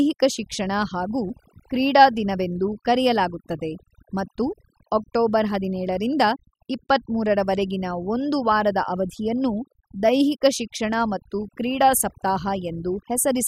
ದೈಹಿಕ ಶಿಕ್ಷಣ ಹಾಗೂ ಕ್ರೀಡಾ ದಿನವೆಂದು ಕರೆಯಲಾಗುತ್ತದೆ ಮತ್ತು ಅಕ್ಟೋಬರ್ ಹದಿನೇಳರಿಂದ ಇಪ್ಪತ್ತ್ಮೂರ ರವರೆಗಿನ ಒಂದು ವಾರದ ಅವಧಿಯನ್ನು ದೈಹಿಕ ಶಿಕ್ಷಣ ಮತ್ತು ಕ್ರೀಡಾ ಸಪ್ತಾಹ ಎಂದು